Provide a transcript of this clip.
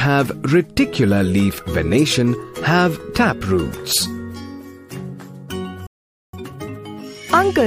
have reticular leaf venation have tap roots. Uncle,